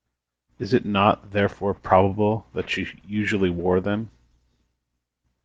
Is it not, therefore, probable that she usually wore them?